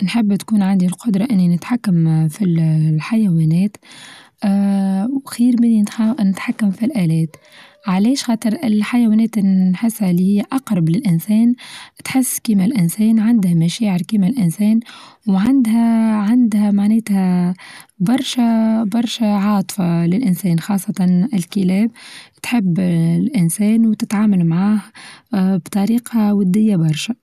نحب تكون عندي القدرة إني نتحكم في ال-الحيوانات آآ وخير مين نتحكم في الآلات، علاش؟ خاطر الحيوانات لي نحسها اللي هي أقرب للإنسان تحس كيما الإنسان عنده مشاعر كيما الإنسان وعندها-عندها معناتها برشا-برشا عاطفة للإنسان خاصة الكلاب، تحب الإنسان وتتعامل معاه آآ بطريقة ودية برشا.